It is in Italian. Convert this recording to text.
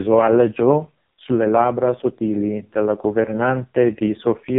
aleggiò sulle labbra sottili della governante di Sofia